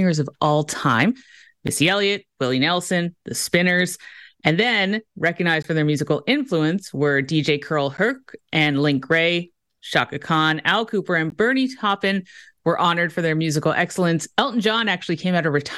singers of all time Missy Elliott, Willie Nelson, The Spinners. And then recognized for their musical influence were DJ Kool Herc and Link Wray. Chaka Khan, Al Kooper, and Bernie Taupin were honored for their musical excellence. Elton John actually came out of